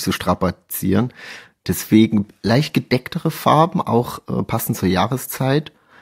so strapazieren. Deswegen leicht gedecktere Farben, auch äh, passend zur Jahreszeit.